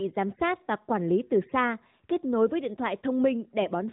giám sát và quản lý từ xa, kết nối với điện thoại thông minh để bón